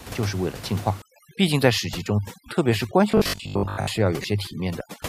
就是为了进化。毕竟在史籍中，特别是官修史籍中，还是要有些体面的。